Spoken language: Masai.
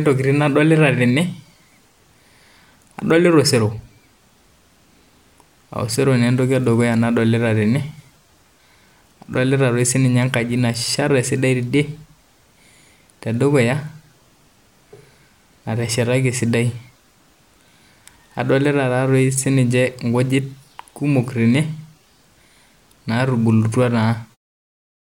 ntokitin nadolta tene adolita osero osero na entoki edukuya nadolta tene, adolita sinye enkaji nasheta esidai tidie tedukuya nateshetaki esidai adolta taatoi sininye nkujit kumok tene natubulutwa,